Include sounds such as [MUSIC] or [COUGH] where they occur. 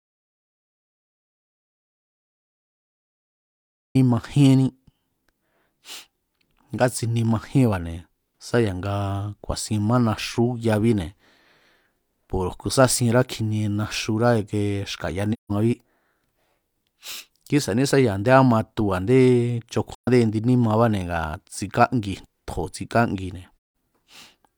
níma jíenní [NOISE] ngátsi nima jíenba̱ne̱ sá ya̱nga ku̱a̱sin mánaxú yabíne̱ ngua jku sásienrá kjinie naxurá ikie jka̱ ya nímabí [NOISE] kísa̱ní sá ya̱a a̱nde ká tu ba̱ne̱ ndé chokjúandé indi nímabane̱ ngaa̱ tsikangi ntjo̱ tsikángine̱,